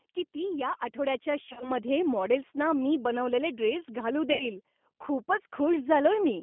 की ती या आठवड्याच्या शोमध्ये मॉडेल्सना मी बनवलेले ड्रेस घालू देईल, खूपच खुश झालोय मी.